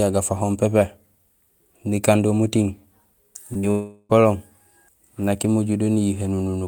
iya gafahoom pépé nikando muting niwook ékolong nak imojul do niyihéén ununukoom